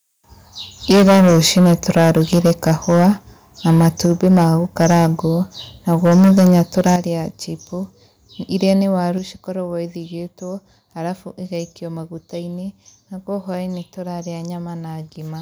Ira rũciinĩ tũrarugire kahũa na matumbĩ ma gũkarangwo, naguo mũthenya tũrarĩa chipo iria nĩ waru cikoragwo ithigĩtwo arabu igaikio magũta-inĩ, naguo hwaĩ-inĩ tũrarĩa nyama na ngima.